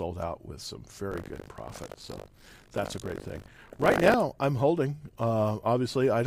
sold out with some very good profit. So that's a great thing. Right now, I'm holding. Uh, obviously, I